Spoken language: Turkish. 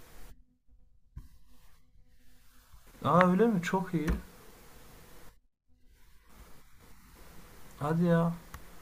Aa öyle mi? Çok iyi. Hadi ya.